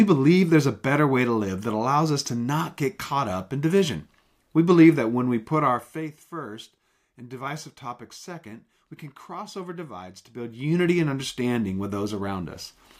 believe there's a better way to live that allows us to not get caught up in division. We believe that when we put our faith first and divisive topics second, we can cross over divides to build unity and understanding with those around us.